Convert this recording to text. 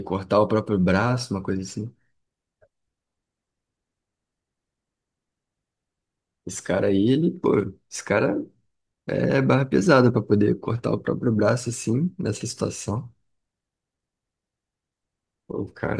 cortar o próprio braço, uma coisa assim. Esse cara aí, ele, pô, esse cara é barra pesada pra poder cortar o próprio braço assim, nessa situação. Pô, o cara